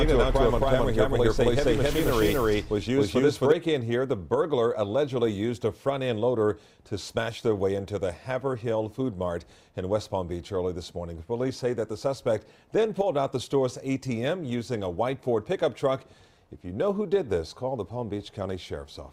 And now to a crime on camera here. Police say heavy machinery was used for this break in here. The burglar allegedly used a front end loader to smash their way into the Haverhill Food Mart in West Palm Beach early this morning. Police say that the suspect then pulled out the store's ATM using a white Ford pickup truck. If you know who did this, call the Palm Beach County Sheriff's Office.